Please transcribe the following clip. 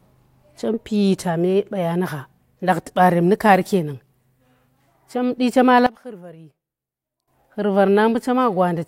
chem pita me baya nu gha ndakhti barem nu kaari kenan chem du chema laap ye khurravi khurvar na mbu chea gwa nda